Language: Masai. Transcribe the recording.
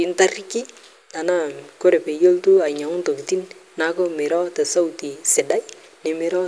intariki tanaa kore payie elotu ainyang'u ntokitin naaku miroo tesauti sidai nimiro